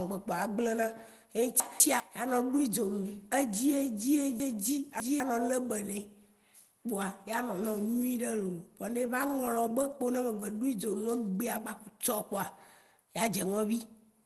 gbé koa é gléna. Yé ŋ'tsia, ya nɔ ɖui dzo nu edziedzi edziedzi a nɔ lé benɛ. kpoa, anɔ nawò nyuiɖé loo. Vɔ né va ŋlɔbé kpo né me gbé ɖui dzo nu égbéa gbaku tso kpoa. ya dzé ŋɔ̃vi,